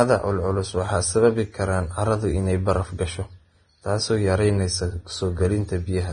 culculus waxay sababi karaan carradu inay baraf gasho, taasoo yaraynaysa soo galinta biyaha.